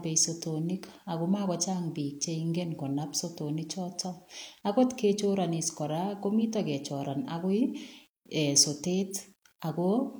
sotonik ako makochang piik che ingen konap sotoni choto, akot kechoronis kora komito kechoran akoi um sotet ako